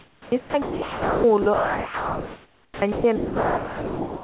nyisa mulo manyien